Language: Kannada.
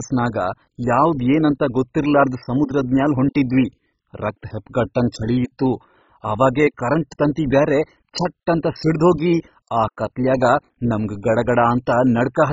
ಕೊಲಂಬಸ್ನಾಗ ಯಾವ್ದ್ ಏನಂತ ಗೊತ್ತಿರ್ಲಾರ್ದ್ ಸಮುದ್ರದ್ ಮ್ಯಾಲ್ ಹೊಂಟಿದ್ವಿ, ರಕ್ತ್ ಹೆಪ್ಗಟ್ಟಂಗ್ ಛಳೀ ಇತ್ತು, ಅವಾಗೇ ಕರೆಂಟ್ ತಂತಿ ಬ್ಯಾರೆ ಛಟ್ಟಂತ ಸಿಡ್ದ್ಹೋಗಿ ಆ ಕತ್ಲ್ಯಾಗ ನಮ್ಗ್ ಗಡಗಡಾಂತ ನಡ್ಕ